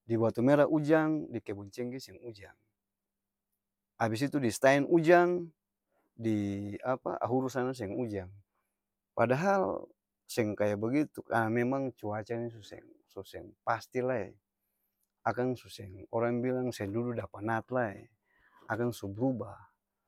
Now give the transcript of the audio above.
Di batumera ujang, di kebun cengke seng ujang, abis itu di stain ujang, di apa? Ahuru sana seng ujang, padahal seng kaya begitu, aa memang cuaca ni su seng, su seng-pasti lai, akang su seng orang bilang seng dudu dapa nat lae, akang su b'rubah,